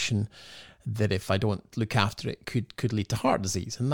that if I don't look after it could could lead to heart disease, and